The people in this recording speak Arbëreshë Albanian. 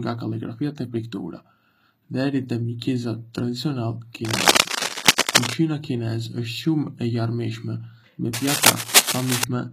nga kaligrafia te piktura, deri te mjekësia tradicionale kineze. Kuzhina kineze është shumë e larmishme, me pjata të famshme